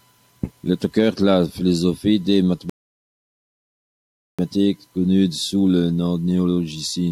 Il est au cœur de la philosophie des mathématiques connues sous le nom néo-logicisme.